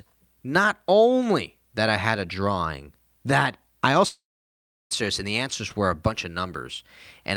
not only that I had a drawing that I also answers, and the answers were a bunch of numbers. And